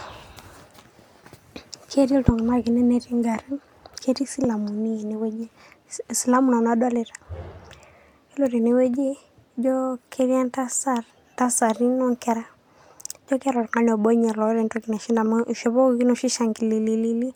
Ketii iltung'anak ine netii ng'arin, ketii silamu naa ene wueji, silamu nanu adolita. Yilo tene wueji ijo ketii entasat, ntasatin o nkera ijo keeta oltung'ani obo nye loota entoki ishopokoki inoshi shangilili